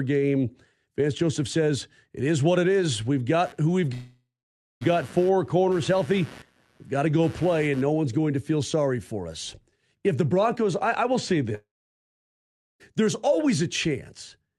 game. Vance Joseph says, It is what it is. We've got who we've got four corners healthy. We've got to go play, and no one's going to feel sorry for us. If the Broncos, I, I will say this there's always a chance.